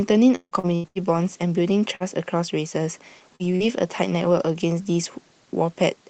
strengthening our community bonds and building trust across races we weave A tight network against these who warped